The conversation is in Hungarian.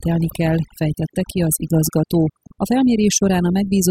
kell, fejtette ki az igazgató. A felmérés során a megbízott